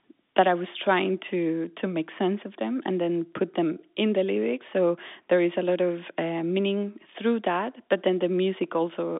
that I was trying to to make sense of them and then put them in the lyrics. So there is a lot of uh, meaning through that, but then the music also